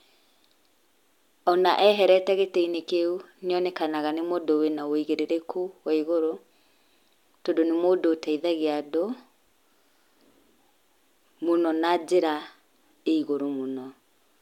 ona eherete gĩtĩ-inĩ kĩu, nĩonekanaga nĩ mũndũ wĩna ũigĩrĩrĩku wa igũrũ, tondũ nĩ mũndũ ũteithagia andũ mũno na njĩra ĩ igũrũ.